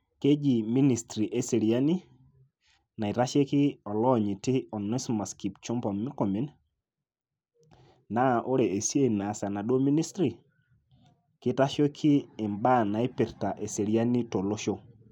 Keji minisiri eseriani naitasheiki oloonyiti onesmus kipchumpa murkomen naa ore esiai naas enaduo minisiri ketasheiki ebaa naipirta eseriani tolosho.